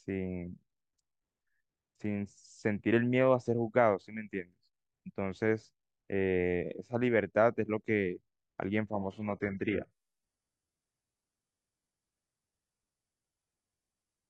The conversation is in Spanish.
sin sin sentir el miedo a ser juzgado, ¿sí me entiendes? Entonces, eh, esa libertad es lo que alguien famoso no tendría.